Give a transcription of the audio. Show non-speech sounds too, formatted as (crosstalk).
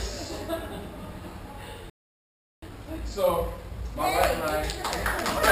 (laughs) so my wife and I...